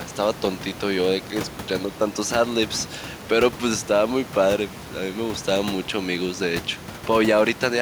estaba tontito yo de que escuchando tantos adlibs, pero pues estaba muy padre, a mí me gustaban mucho Amigos de hecho, pero ya ahorita ya